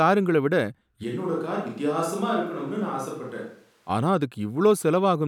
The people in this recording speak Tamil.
காருங்கள விட என்னோட கார் வித்தியாசமா இருக்கணும்னு நான் ஆசப்பட்டேன், ஆனா அதுக்கு இவ்ளோ செலவாகும்னு